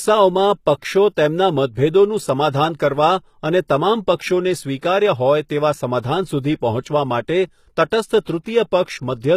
કિસ્સાઓમાં, પક્ષો તેમના મતભેદોનું સમાધાન કરવા અને તમામ પક્ષોને સ્વીકાર્ય હોય તેવા સમાધાન સુધી પહોંચવા માટે તટસ્થ તૃતીય પક્ષ